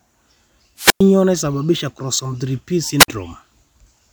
kanyioo naisababisha Chromosome 3p syndrome?